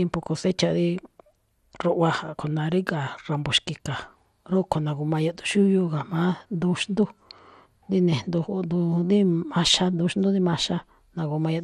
tiempo cosecha dí ruꞌwa, a̱ꞌkho̱ naríga̱ ra̱mbo̱ xki̱ka̱, rúꞌkho̱ na̱gu̱ma yaꞌduun xúwiúu ga̱jma̱á duun xndú dí nejndoo jú duun maxa, duun xndú dí maxa, ma̱gu̱ma